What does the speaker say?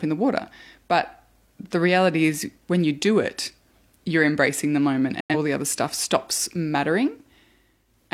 in the water. But the reality is, when you do it, you're embracing the moment all the other stuff stops mattering.